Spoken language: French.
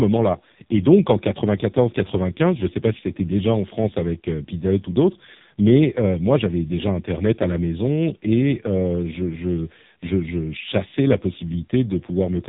moment-là. Et donc, en 94-95, je ne sais pas si c'était déjà en France avec euh, Pizza Hut ou d'autres, mais euh, moi, j'avais déjà Internet à la maison et euh, je, chassais la possibilité de pouvoir me